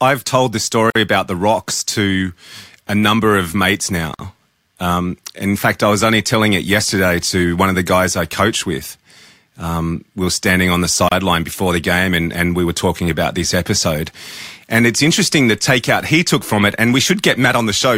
I've told this story about the rocks to a number of mates now um, in fact, I was only telling it yesterday to one of the guys I coach with. Um, we were standing on the sideline before the game and, and we were talking about this episode. And it's interesting the takeout he took from it. And we should get Matt on the show